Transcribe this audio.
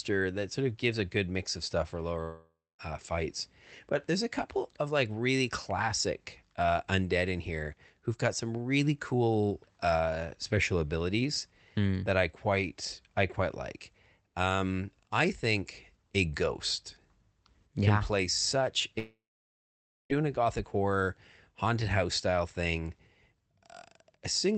that sort of gives a good mix of stuff for lower uh, fights. But there's a couple of like really classic uh, undead in here who've got some really cool uh, special abilities mm. that I quite I quite like. Um, I think a ghost yeah. can play such doing a gothic horror haunted house style thing, a single